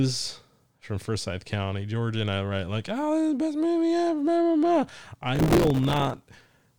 from Forsyth County, Georgia, and I write like, "Oh, this is the best movie ever." Blah, blah, blah. I will not